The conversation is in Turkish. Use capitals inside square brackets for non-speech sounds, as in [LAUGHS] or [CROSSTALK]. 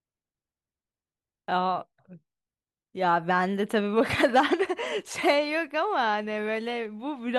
hı. Ya ben de tabii bu kadar [LAUGHS] şey yok ama hani böyle bu